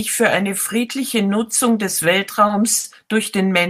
für eine friedliche Nutzung des Weltraums durch den